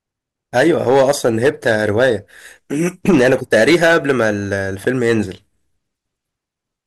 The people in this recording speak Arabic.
أيوه هو أصلا هيبتا رواية أنا كنت قاريها قبل ما ال- الفيلم ينزل